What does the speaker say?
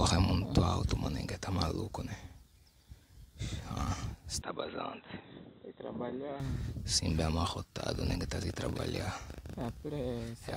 correndo muito alto, mano. Ninguém tá maluco, né? Ah, você tá bazando. Vai trabalhar. Sim, bem amarrotado, Que tá de trabalhar. É tá a pressa. É